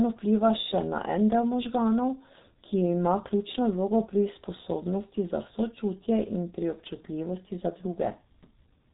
vpliva še na en del možganov, ki ima ključno vlogo pri sposobnosti za sočutje in pri občutljivosti za druge.